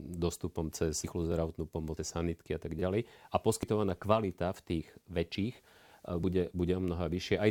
dostupom cez rýchlu zdravotnú pomoc, cez sanitky a tak ďalej. A poskytovaná kvalita v tých väčších e, bude, bude o mnoha vyššie, aj